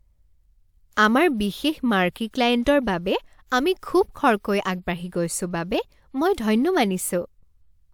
আমাৰ বিশেষ মাৰ্কী ক্লায়েণ্টৰ বাবে আমি খুব খৰকৈ আগবাঢ়ি গৈছো বাবে মই ধন্য মানিছোঁ।